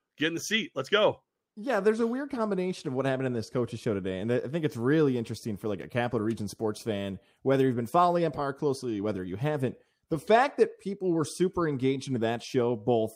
get in the seat. Let's go. Yeah, there's a weird combination of what happened in this coaches show today, and I think it's really interesting for like a Capital Region sports fan, whether you've been following Empire closely, whether you haven't. The fact that people were super engaged into that show, both